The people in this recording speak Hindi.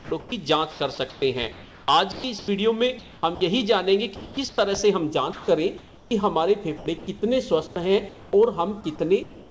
फेफड़ों की जांच कर सकते हैं आज की इस वीडियो में हम यही जानेंगे कि किस तरह से हम जांच करें कि हमारे फेफड़े कितने स्वस्थ हैं और हम कितने